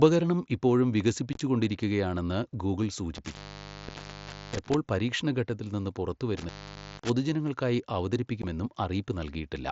ഉപകരണം ഇപ്പോഴും വികസിപ്പിച്ചുകൊണ്ടിരിക്കുകയാണെന്ന് ഗൂഗിൾ സൂചിപ്പിച്ചു, പരീക്ഷണ ഘട്ടത്തിൽ നിന്ന് പുറത്തുവരുമെന്നും പൊതുജനങ്ങൾക്കായി അവതരിപ്പിക്കുമെന്നും അറിയിപ്പ് നൽകിയിട്ടില്ല.